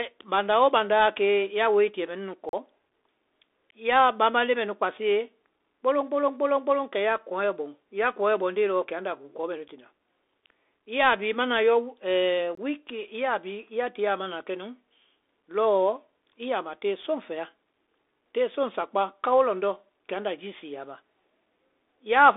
Lɛ- bánda oo bánda a kee ya woe i tiɛ mɛɛ nu kɔ, ya babanee kpasie kpolo. kpolo. kpolo kɛ ya kɔɛ bɔŋ, ya kɔɛ bɔŋnde lɔɔ kɛ anda gúu kɔɔ mɛ nu tina, i ya bhi mana yɔ wiki i ya bhi- ya tie a mana kɛnu lɔɔ i ya ma tee soŋfɛa, tee soŋ sakpa, kao lɔndɔ́ kɛ anda jií sii a ma. Yaa